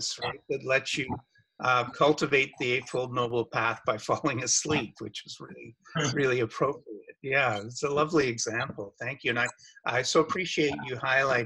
right? That lets you uh, cultivate the Eightfold Noble Path by falling asleep, which was really, really appropriate. Yeah, it's a lovely example. Thank you. And I, I so appreciate you highlighting